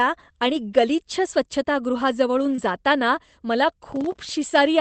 आणि गलिच्छ स्वच्छतागृहाजवळून जाताना मला खूप शिसारी